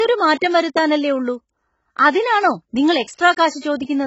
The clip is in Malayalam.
മാറ്റം വരുത്താനല്ലേ ഉള്ളൂ; അതിനാണോ നിങ്ങൾ എക്സ്ട്രാ കാശ് ചോദിക്കുന്നത്?